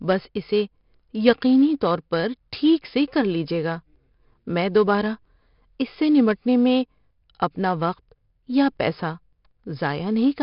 بس اسے یقینی طور پر ٹھیک سے کر لیجیے گا۔ میں دوبارہ اس سے نمٹنے میں اپنا وقت یا پیسہ ضائع نہیں